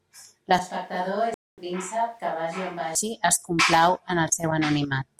L'espectador és príncep que vagi on vagi es complau en el seu anonimat.